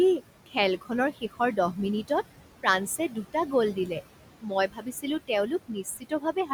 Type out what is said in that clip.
খেলখনৰ শেষৰ দহ মিনিটত ফ্ৰান্সে দুটা গ'ল দিলে! মই ভাবিছিলো তেওঁলোক নিশ্চিতভাৱে